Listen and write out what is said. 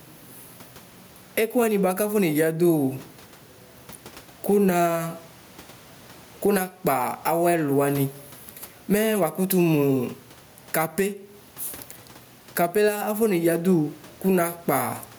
Ɛkʋ wanɩ buaku afɔne yado wu, kʋna kʋna kpa awʋ ɛlʋ wanɩ mɛ wakutu mu kape, kapela afɔne yadu wu, kʋna kpa